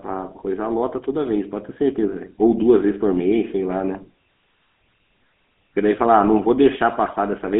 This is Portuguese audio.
pra coisar, lota toda vez, pode ter certeza, velho. Ou duas vezes por mês, sei lá, né? Porque daí fala, ah, não vou deixar passar dessa vez,